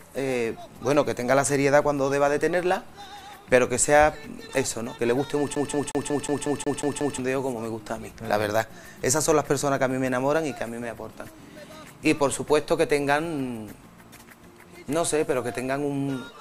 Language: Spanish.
eh, bueno, que tenga la seriedad cuando deba de tenerla, pero que sea eso, ¿no? Que le guste mucho cachondeo como me gusta a mí, la verdad. Esas son las personas que a mí me enamoran y que a mí me aportan. Y por supuesto que tengan, no sé, pero que tengan un,